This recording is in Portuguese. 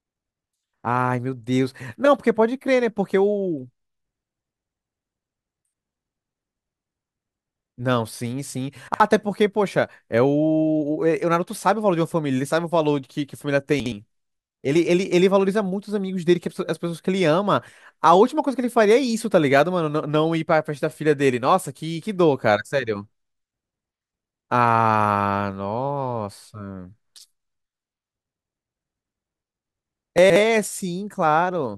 Ai, meu Deus. Não, porque pode crer, né? Porque o. Não, sim, sim. Até porque, poxa, é o, o, é- o Naruto sabe o valor de uma família, ele sabe o valor de que, que a família tem. Ele, ele, ele valoriza muito os amigos dele, que é as pessoas as pessoas que ele ama. A última coisa que ele faria é isso, tá ligado, mano? Não, não ir pra festa da filha dele. Nossa, que, que dor, cara, sério. Ah, nossa. É, sim, claro.